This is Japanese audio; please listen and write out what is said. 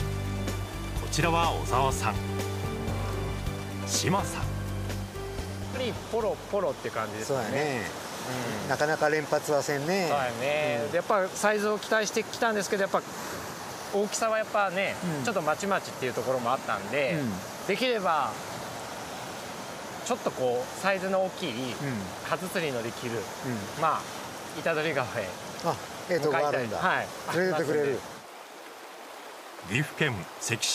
ちらは小沢さん島さんやりポロポロって感じですそうね、うん、なかなか連発はせんねそうやね、うん、やっぱサイズを期待してきたんですけどやっぱ大きさはやっぱね、うん、ちょっとまちまちっていうところもあったんで、できればちょっとこうサイズの大きい、数釣りのできる、まあ板取川へあえっ、ー、とあるんだ、はい、連れてくれる岐阜県関市